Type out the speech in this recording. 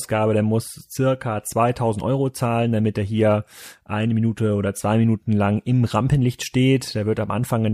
Ausgabe, der muss circa 2000 Euro zahlen, damit er hier eine Minute oder zwei Minuten lang im Rampenlicht steht. Der wird am Anfang